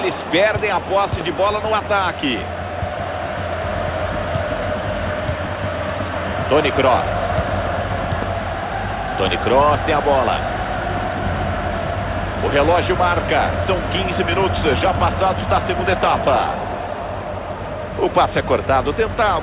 eles perdem a posse de bola no ataque. Tony Cross. Tony Cross tem a bola. O relógio marca. São 15 minutos já passados da segunda etapa. O passe é cortado, tentado